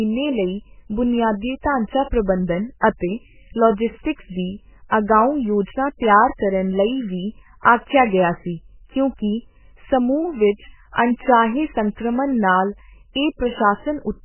ਮਹੀਨੇ ਲਈ ਬੁਨਿਆਦੀ ਢਾਂਚਾ ਪ੍ਰਬੰਧਨ ਅਤੇ ਲਾਜਿਸਟਿਕਸ ਦੀ ਅਗਾਂਊਂ ਯੋਜਨਾ ਤਿਆਰ ਕਰਨ ਲਈ ਵੀ ਆਖਿਆ ਗਿਆ ਸੀ, ਕਿਉਂਕਿ ਸਮੂਹ ਵਿੱਚ ਅਣਚਾਹੇ ਸੰਕ੍ਰਮਣ ਨਾਲ ਇਹ ਪ੍ਰਸ਼ਾਸਨ ਉੱਤੇ